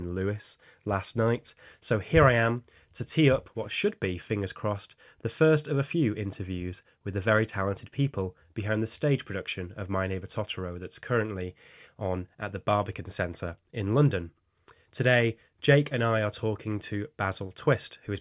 in Lewes last night. So here I am to tee up what should be, fingers crossed, the first of a few interviews with the very talented people behind the stage production of My Neighbour Totoro that's currently on at the Barbican Centre in London. Today, Jake and I are talking to Basil Twist, who is